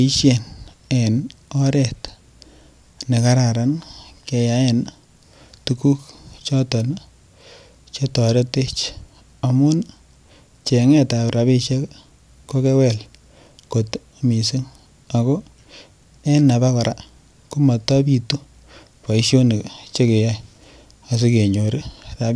eng oret ne kararan keyaen tukuk chotok chetoretech amun cheng'et ap ropisiek ko kewel kot mising ako eng akapa kora matapitu boishonik chekeyoe asikenyoe